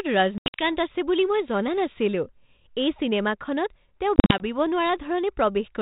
ৰজনীকান্ত আছে বুলি মই জনা নাছিলো। এই চিনেমাখনত তেওঁ ভাবিব নোৱৰা ধৰণে প্ৰৱেশ